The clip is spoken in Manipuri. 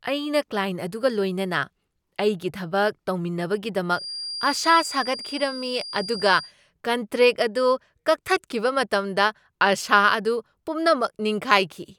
ꯑꯩꯅ ꯀ꯭ꯂꯥꯏꯟꯠ ꯑꯗꯨꯒ ꯂꯣꯏꯅꯅ ꯑꯩꯒꯤ ꯊꯕꯛ ꯇꯧꯅꯕꯒꯤꯗꯃꯛ ꯑꯁꯥ ꯁꯥꯒꯠꯈꯤꯔꯝꯃꯤ ꯑꯗꯨꯒ ꯀꯟꯇ꯭ꯔꯦꯛ ꯑꯗꯨ ꯀꯛꯊꯠꯈꯤꯕ ꯃꯇꯝꯗ ꯑꯁꯥ ꯑꯗꯨ ꯄꯨꯝꯅꯃꯛ ꯅꯤꯡꯈꯥꯏꯈꯤ ꯫